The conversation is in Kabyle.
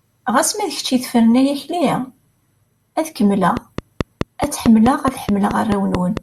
Ɣas ma d kečč i tefren ay Akli, ad kemmleɣ ad tt-ḥemmleɣ, ad ḥemmleɣ arraw-nwen.